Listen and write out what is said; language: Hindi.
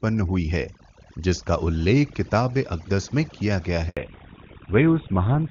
हुई है जिसका उल्लेख किताब अकदस में किया गया है वे उस महानतर